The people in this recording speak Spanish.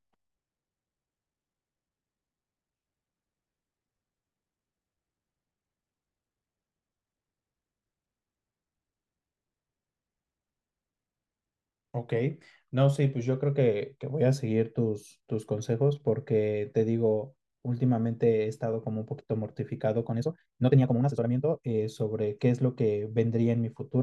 Ok, no, sí, pues yo creo que, que voy a seguir tus, tus consejos porque te digo, últimamente he estado como un poquito mortificado con eso. No tenía como un asesoramiento eh, sobre qué es lo que vendría en mi futuro.